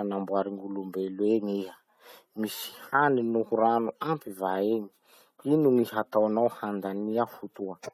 namboarin'olombelo egny iha. Misy hany no rano ampy va eny. Ino ny hataonao handania fotoa?